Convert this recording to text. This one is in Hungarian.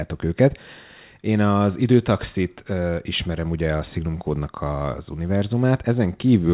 őket. Én az időtaxit ö, ismerem ugye a Signum kódnak az univerzumát. Ezen kívül,